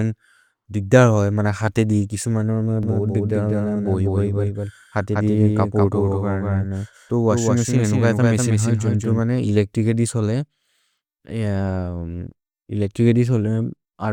जेन् दिद्दर् होइ मन हते दि किसु मने बहुत् दिद्दर् होइ मने बहि बहि पर् हते दि कपुर् धोबो कर्ने। तो वशिन्ग् मछिने अनुक एत मछिने होइ जेन्तु मने एलेच्त्रिच् एदिस् होले, एलेच्त्रिच् एदिस् होले